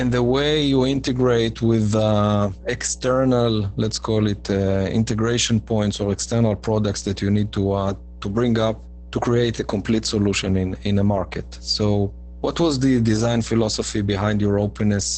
and the way you integrate with uh, external, let's call it uh, integration points or external products that you need to uh, to bring up to create a complete solution in in a market. So, what was the design philosophy behind your openness